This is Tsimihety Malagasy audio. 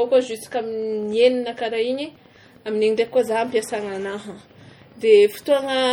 akeo juska'amin'ny enina karaha igny amin'iny ndraiky koa za am-piasagnanaha de fotoagna